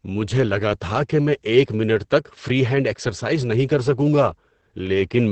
مجھے لگا تھا کہ میں ایک منٹ تک فری ہینڈ ایکسرسائز نہیں کر سکوں گا لیکن